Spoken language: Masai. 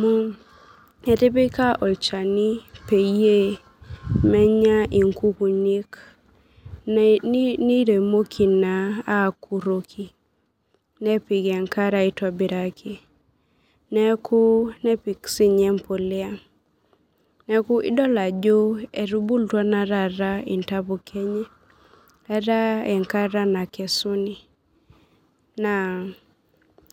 anu etipa olchani peyie menya nkukunik niremoki na akuroki nepik enkare aitobiraki neaku nepik sinye empolea, nidol ajo etubulutua taata ntapuka ataa enkata nakesuni ataa